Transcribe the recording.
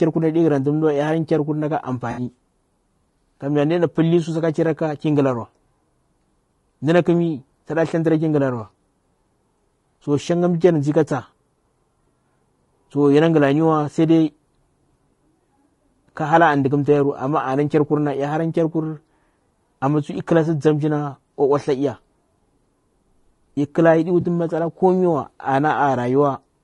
kerkurna yaɗi ghuranti mduwa l hana kar kurunna ka anfani, kamya mda ɗena pilli su saka lranka ki ngilawa, mdana kmita ɗa tshentra ki ghilawa; so shanga mda ti yar ndze ka tsa yana ghilaniwa saide ka hala an dikun ni. kerkur na, ehara kerkur ka mmii na oala oala. Ei klayadi matsala.